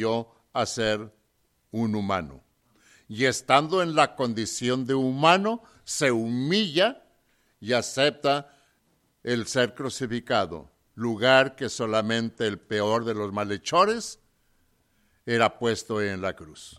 a ser un humano. Y estando en la condición de humano, se humilla y acepta el ser crucificado, lugar que solamente el peor de los malhechores era puesto en la cruz.